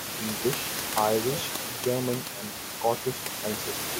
English, Irish, German and Scottish ancestry.